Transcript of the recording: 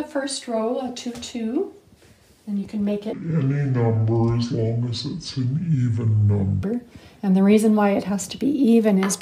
first row, a 2-2, and you can make it any number as long as it's an even number. And the reason why it has to be even is